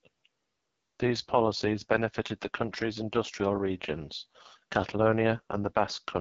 These policies benefitted the country's industrial regions, Catalonia and the Basque